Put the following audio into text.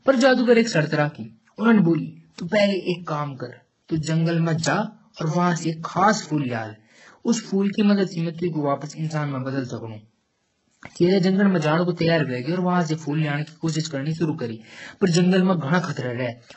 इज्जत राखण सिखौ, और दूसर क इज्जत